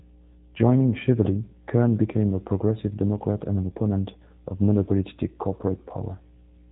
Joining Shively, Kern became a progressive Democrat and an opponent of monopolistic corporate power.